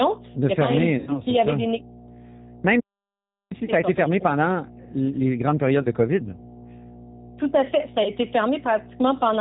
De fermer, Même si ça a été ben, fermé pendant les grandes périodes de COVID. Tout à fait. Ça a été fermé pratiquement pendant